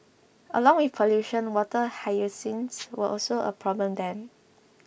along with pollution water hyacinths were also a problem then